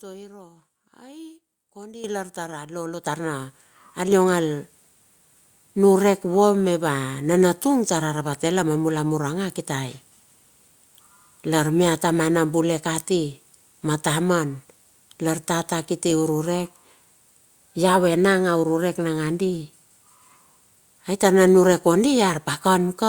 irua. Ai kondi lar tar alolotar aliong al niurek vua mava nanatung. tara ravate la ma mula mur a nga kitai. Lar mia tamana bule kati. ma taman lar tata kiti ururek, iau enang a ururek nangandi. ai tar na niurek kondi ia arpakan ka.